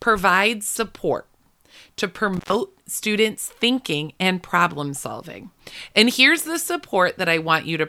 provide support to promote students' thinking and problem solving. And here's the support that I want you to